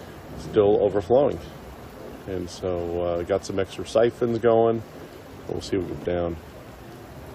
still overflowing. And so, uh, got some extra siphons going. We'll see if we can down.